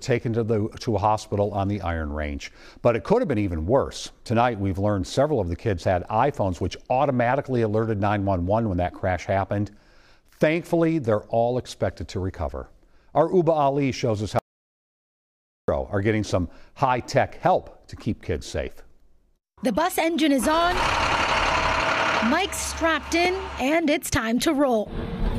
taken to, the, to a hospital on the Iron Range. But it could have been even worse. Tonight, we've learned several of the kids had iPhones, which automatically alerted 911 when that crash happened. Thankfully, they're all expected to recover. Our Ubah Ali shows us how metro are getting some high tech help to keep kids safe. The bus engine is on, Mike's strapped in, and it's time to roll.